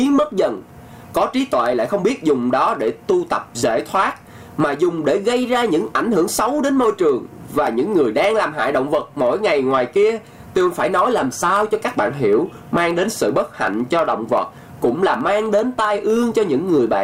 biến mất dần. Có trí tuệ lại không biết dùng đó để tu tập giải thoát mà dùng để gây ra những ảnh hưởng xấu đến môi trường và những người đang làm hại động vật mỗi ngày ngoài kia. Tôi phải nói làm sao cho các bạn hiểu mang đến sự bất hạnh cho động vật cũng là mang đến tai ương cho những người bạn